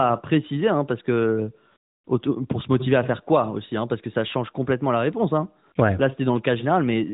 à préciser, hein, parce que pour se motiver à faire quoi aussi, hein, parce que ça change complètement la réponse. Hein. Là, c'était dans le cas général, mais